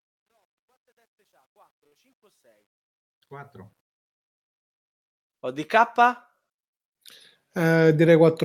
Grob, quante teste c'ha? 4, 5 o 6? 4. ODK? Eh, direi 4